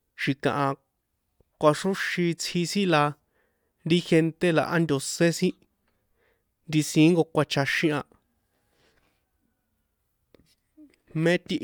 xi̱kaha kuaxróxin itsji la ri gente la ánto̱sén sin ri siín jnko kjuachaxín a mé tihi